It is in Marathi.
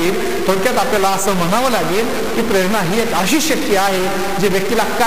येईल थोडक्यात आपल्याला असं म्हणावं लागेल की प्रेरणा ही एक अशी शक्ती आहे जी व्यक्तीला